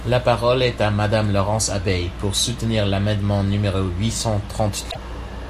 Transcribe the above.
La parole est à Madame Laurence Abeille, pour soutenir l’amendement numéro huit cent trente-trois.